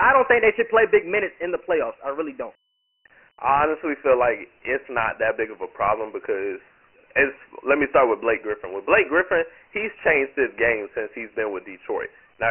I don't think they should play big minutes in the playoffs. I really don't. I honestly feel like it's not that big of a problem because it's let me start with Blake Griffin. With Blake Griffin, he's changed his game since he's been with Detroit. Now,